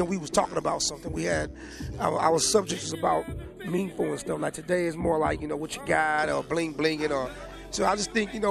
Then we was talking about something. We had our, our subject was about meaningful and stuff. Like today is more like you know what you got or bling blinging or. So I just think you know,